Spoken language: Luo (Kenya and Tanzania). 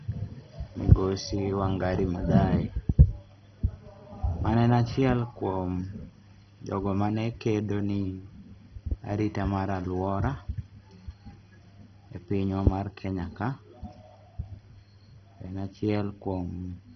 migosi Wangari Mathai mane en achiel kuom jogo mane kedo ni arita marita mar aluora e pinywa mar Kenya kae , en achiel kuom